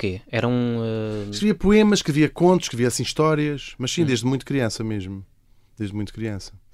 quê? Era um. Uh... Escrevia poemas, escrevia contos, escrevia assim histórias. Mas sim, hum. desde muito criança mesmo desde muito criança.